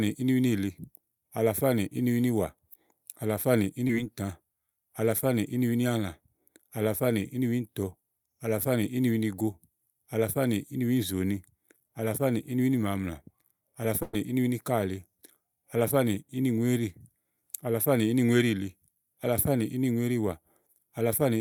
nì ínìwú, alafá nì ínìwú ínìlì, alafá nì ìnìwúíníwà, alafá nì ínìwúìnìwà, alafá nì ínìwúíìntã, alafá nì ínìwúínìàlã, alafá nì ínìwúí nígo, alafá nì ínìwúíìnzòò ni, alafá nì ínìwúínìmaamlà, alafá nì ínìwúíníkàli, alafá nì ínìŋúéɖì, alafá nì ínìŋúéɖiínìli, alafá nì ínìŋúéɖi ínìwà, alafá nì